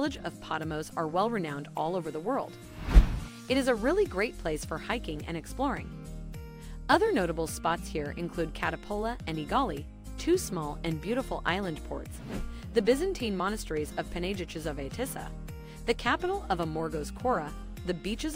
of Potamos are well renowned all over the world. It is a really great place for hiking and exploring. Other notable spots here include Katapola and Aegiali, two small and beautiful island ports, the Byzantine monasteries of of Tissa, the capital of Amorgos Chora, the beaches